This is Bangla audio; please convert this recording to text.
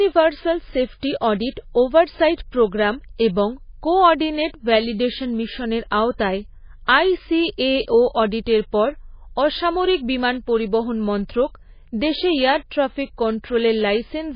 universal safety audit oversight programme এবং কো অর্ডিনেট ভ্যালিডেশন মিশনের আওতায়, আই.সি.এ.ও অডিটের পর অসামরিক বিমান পরিবহন মন্ত্রক, দেশে এয়ার ট্রাফিক কন্ট্রোলের লাইসেন্স